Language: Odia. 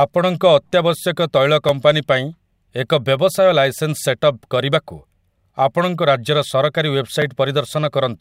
ଆପଣଙ୍କ ଅତ୍ୟାବଶ୍ୟକ ତୈଳ କମ୍ପାନୀ ପାଇଁ ଏକ ବ୍ୟବସାୟ ଲାଇସେନ୍ସ ସେଟ୍ଅପ୍ କରିବାକୁ, ଆପଣଙ୍କ ରାଜ୍ୟର ସରକାରୀ ୱେବ୍‌ସାଇଟ୍‌ ପରିଦର୍ଶନ କରନ୍ତୁ